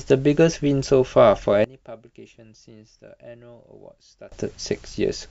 the biggest win so far for any publication since the annual awards started six years